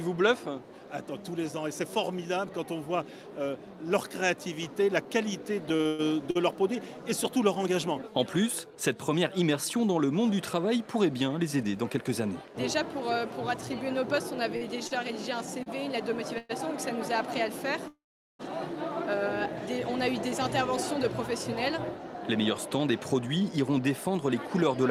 vous bluffent tous les ans. Et c'est formidable quand on voit euh, leur créativité, la qualité de, de leurs produits et surtout leur engagement. En plus, cette première immersion dans le monde du travail pourrait bien les aider dans quelques années. Déjà, pour, euh, attribuer nos postes, on avait déjà rédigé un CV, une lettre de motivation, donc ça nous a appris à le faire. Euh, on a eu des interventions de professionnels. Les meilleurs stands et produits iront défendre les couleurs de la